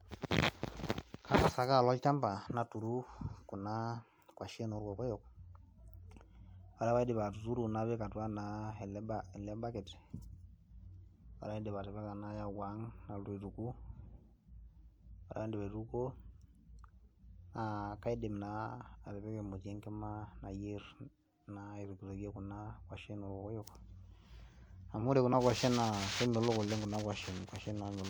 Kangas ake alo olchamba naturu kuna kwashen oolkokoyo, ore ake paidip atuturu napik atua naa ele baket, ore ake paidip atipika nayau aang' nalotu aituku, ore ake paidip aitukuo, naa kaidim naa atipika emoti enkima nayier aitokikitokie naa kuna kwashen oolkokoyo, amu ore kuna kwashen naa kemelok oleng' kuna kwashen inkuashen kuna namelok